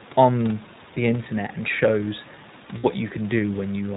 on the internet and shows what you can do when you